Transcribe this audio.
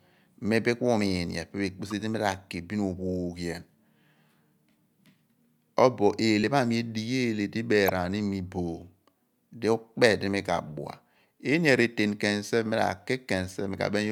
mi bin ku umiin mo epe phe ekpisi di mi ra ki ophooghian obo ehle pho aami edeghi ekpisi di iberaan iimi ku di ikpe di mi ka bua. Iini areten ken self mi ra ki ken self mo mi